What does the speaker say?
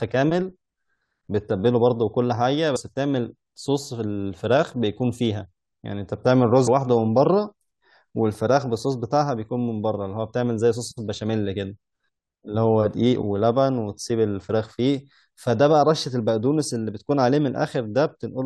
كامل بتتبله برضه وكل حاجة بس بتعمل صوص في الفراخ بيكون فيها يعني انت بتعمل رز لوحده من بره والفراخ بالصوص بتاعها بيكون من بره اللي هو بتعمل زي صوص البشاميل كده اللي هو دقيق ولبن وتسيب الفراخ فيه فده بقى رشة البقدونس اللي بتكون عليه من الآخر ده بتنقله